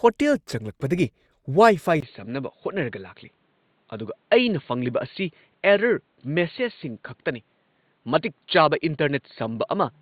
Hotel ꯆꯪꯂꯛꯄꯗꯒꯤ wifi ꯁꯝꯅꯕ ꯍꯣꯠꯅꯔꯒ ꯂꯥꯛꯂꯤ, ꯑꯗꯨꯒ ꯑꯩꯅ ꯐꯪꯂꯤꯕ ꯑꯁꯤ ꯑꯦꯔꯔ ꯃꯦꯁꯦꯖꯁꯤꯡ ꯈꯛꯇꯅꯤ꯫ ꯃꯇꯤꯛ ꯆꯥꯕ ꯏꯟꯇꯔꯅꯦꯠ ꯁꯝꯕ ꯑꯃ